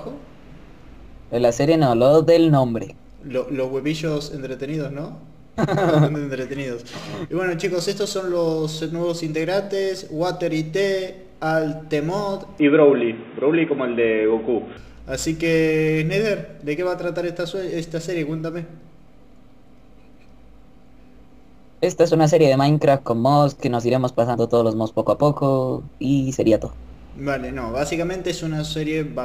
abajo? la serie no, lo del nombre. los huevillos entretenidos, ¿no? entretenidos. Y bueno chicos, estos son los nuevos integrantes, Water y T, al Temod y Broly. Broly como el de Goku. Así que, Nether, ¿de qué va a tratar esta, esta serie? Cuéntame. Esta es una serie de Minecraft con mods que nos iremos pasando todos los mods poco a poco y sería todo. Vale, no, básicamente es una serie